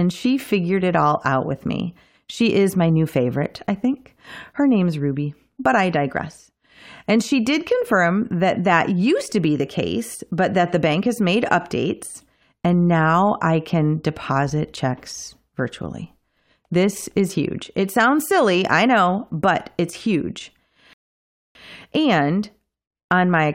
and she figured it all out with me. She is my new favorite, I think. Her name's Ruby, but I digress. And she did confirm that that used to be the case, but that the bank has made updates and now I can deposit checks virtually. This is huge. It sounds silly, I know, but it's huge. And on my